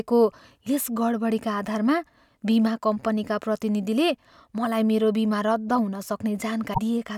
यस गडबडीका आधारमा बिमा कम्पनीका प्रतिनिधिले मलाई मेरो बिमा रद्द हुन सक्ने जानकारी दिएका